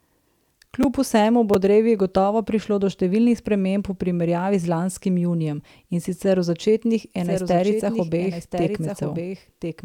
Kljub vsemu bo drevi gotovo prišlo do številnih sprememb v primerjavi z lanskim junijem, in sicer v začetnih enajstericah obeh tekmecev.